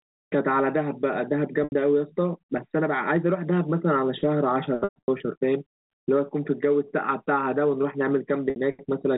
كانت على دهب بقى دهب جامدة قوي يا اسطى بس انا بقى عايز اروح دهب مثلا على شهر 10 11 فاهم اللي هو تكون في الجو الساقعة بتاعها ده ونروح نعمل كامب هناك مثلا